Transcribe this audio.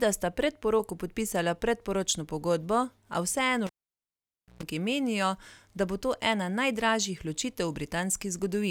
sta pred poroko podpisala predporočno pogodbo, a vseeno odvetniki menijo, da bo to ena najdražjih ločitev v britanski zgodovini.